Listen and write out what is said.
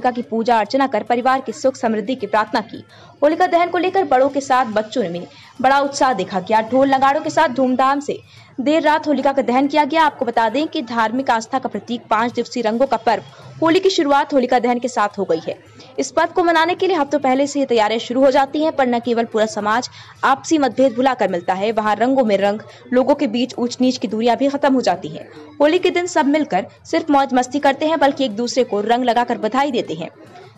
की पूजा अर्चना कर परिवार के सुख समृद्धि की प्रार्थना की होलिका दहन को लेकर बड़ों के साथ बच्चों में बड़ा उत्साह देखा गया ढोल नगाड़ों के साथ धूमधाम से देर रात होलिका का दहन किया गया आपको बता दें कि धार्मिक आस्था का प्रतीक पांच दिवसीय रंगों का पर्व होली की शुरुआत होलिका दहन के साथ हो गई है इस पर्व को मनाने के लिए हफ्तों पहले से ही तैयारियां शुरू हो जाती हैं पर न केवल पूरा समाज आपसी मतभेद भुलाकर मिलता है वहां रंगों में रंग लोगों के बीच ऊंच नीच की दूरियां भी खत्म हो जाती हैं होली के दिन सब मिलकर सिर्फ मौज मस्ती करते हैं बल्कि एक दूसरे को रंग लगाकर बधाई देते हैं